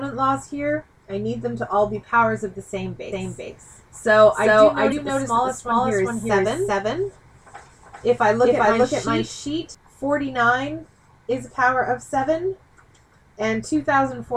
laws here, I need them to all be powers of the same base. So I do notice that the smallest one here is 7. If I look at my sheet, 49 is a power of 7, and 2,401